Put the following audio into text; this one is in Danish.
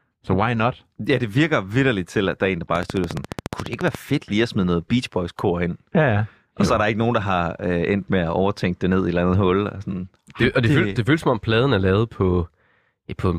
så why not? Ja, det virker vidderligt til, at der er en, der bare er sådan, kunne det ikke være fedt lige at smide noget Beach Boys kor ind? Ja, ja. Og så er der ikke nogen, der har øh, endt med at overtænke det ned i et eller andet hul. Og, sådan. Det, og det, det... Føles, det føles som om pladen er lavet på, på, en,